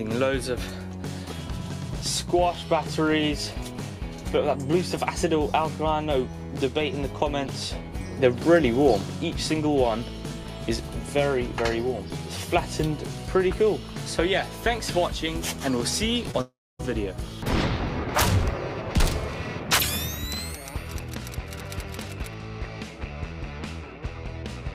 Loads of squash batteries, but that blue stuff, acidyl alkaline, no debate in the comments. They're really warm. Each single one is very, very warm. It's flattened, pretty cool. So yeah, thanks for watching and we'll see you on video.